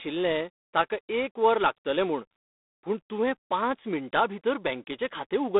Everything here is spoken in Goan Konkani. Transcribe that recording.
दिशील्लें ताका एक वर लागतलें म्हूण, पूण तुवें पांच मिनटांभितर बँकेचें खातें उगडलें.